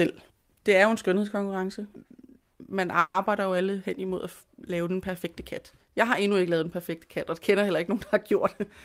Det er jo en skønhedskonkurrence. Man arbejder jo alle hen imod at lave den perfekte kat. Jeg har endnu ikke lavet den perfekte kat, og kender heller ikke nogen, der har gjort det.